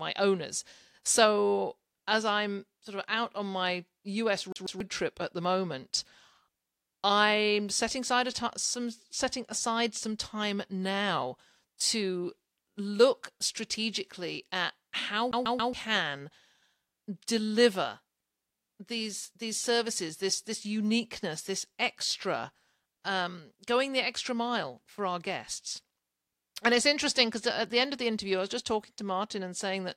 my owners. So, as I'm sort of out on my US road trip at the moment, I'm setting aside some setting aside some time now to look strategically at how can deliver these these services, this this uniqueness, this extra, um, going the extra mile for our guests. And it's interesting because at the end of the interview, I was just talking to Martin and saying that,